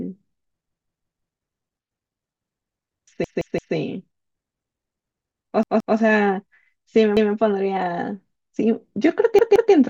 sí. O sea, sí me pondría, sí, yo creo que